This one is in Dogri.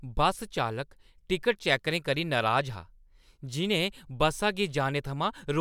बस चालक टिकट-चैक्करें करी नराज हा, जि'नें बस्सा गी जाने थमां